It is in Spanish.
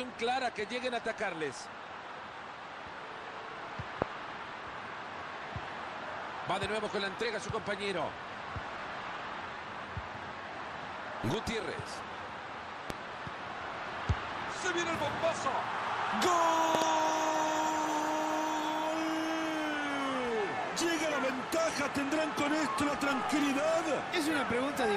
clara que lleguen a atacarles. Va de nuevo con la entrega su compañero. Gutiérrez. Se viene el bombazo. ¡Gol! Llega la ventaja, tendrán con esto la tranquilidad. Es una pregunta